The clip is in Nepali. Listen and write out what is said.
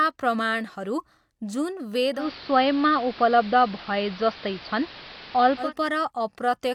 प्रमाणहरू, जुन वेदहरू स्वयंमा उपलब्ध भएजस्तै छन्, अल्प र अप्रत्यक्ष